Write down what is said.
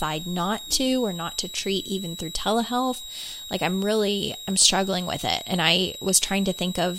decide not to or not to treat even through telehealth? Like I'm really I'm struggling with it. And I was trying to think of,